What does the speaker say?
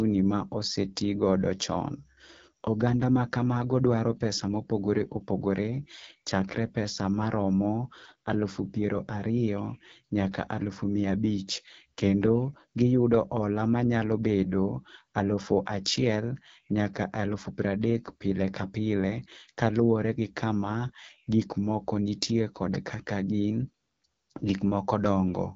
lewni mosetigo go chon. Oganda ma kamago dwaro pesa mopogore opogore chakre pesa maromo alufu pra riyo nyaka alufu mia abich. Kendo giyudo hola mnyalo bedo alufu achiel nyaka alufu pradek pile ka pile kaluwore gi kama gik moko nitie kod kaka gin gik moko dongo.